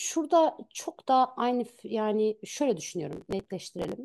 şurada çok daha aynı f- yani şöyle düşünüyorum netleştirelim.